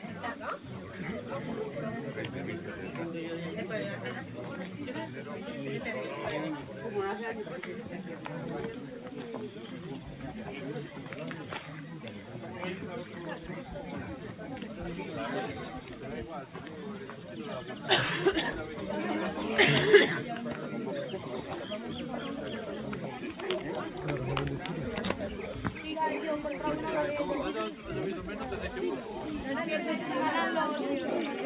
Como ah,